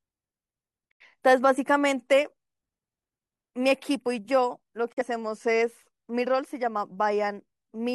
Entonces, básicamente, mi equipo y yo lo que hacemos es, mi rol se llama Buy and Media